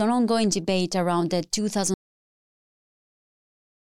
an ongoing debate around the 2017